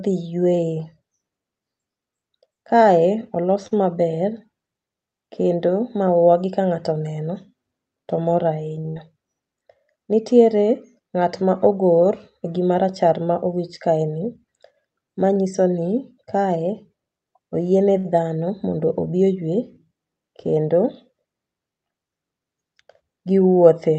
dhi yweye. Kae olos maber kendo maua gi ka ng'ato oneno to mor ahinya . Nitiere ng'at ma ogor e gima rachar ma owich kae ni manyiso ni kae oyiene dhano mondo obi oywe kendo giwuothe.